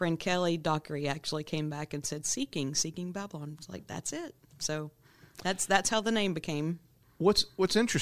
friend Kelly Dockery actually came back and said, Seeking, Seeking Babylon. It's like, that's it. So that's, that's how the name became. What's what's interesting,